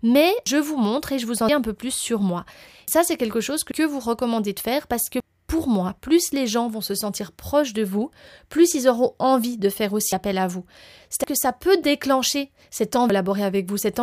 mais je vous montre et je vous en dis un peu plus sur moi. ça, c'est quelque chose que que vous recommander de faire parce que pour moi, plus les gens vont se sentir proches de vous, plus ils auront envie de faire aussi appel à vous. C'est-à-dire que ça peut déclencher cette envie collaborer avec vous, cette